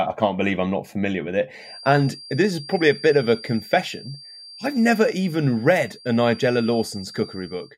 I can't believe I'm not familiar with it. And this is probably a bit of a confession. I've never even read a Nigella Lawson's cookery book.